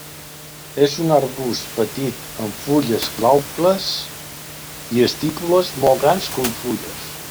És un arbust petit amb fulles glauques i estípules molt grans, com fulles.